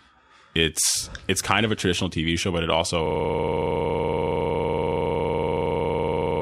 it's it's kind of a traditional TV show, but it also